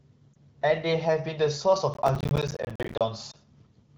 and they have been the source of arguments and break downs